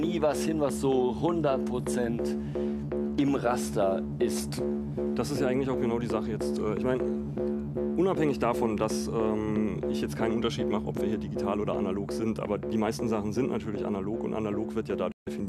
nie was hin, was so 100% im Raster ist das ist ja eigentlich auch genau die Sache jetzt. Äh, ich meine, unabhängig davon, dass ähm, ich jetzt keinen Unterschied mache, ob wir hier digital oder analog sind, aber die meisten Sachen sind natürlich analog und analog wird ja dadurch definiert,